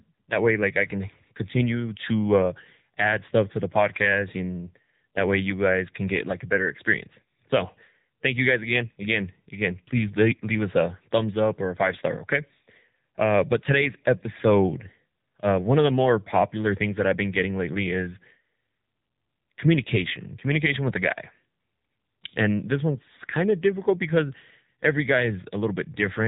that way, like I can continue to uh, add stuff to the podcast, and that way you guys can get like a better experience. So, thank you guys again, again, again. Please le- leave us a thumbs up or a five star, okay? Uh, but today's episode, uh, one of the more popular things that I've been getting lately is communication, communication with the guy. And this one's kind of difficult because every guy is a little bit different